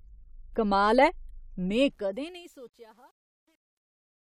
कमाल ऐ ! में कदें नेईं सोचेआ हा जे तुस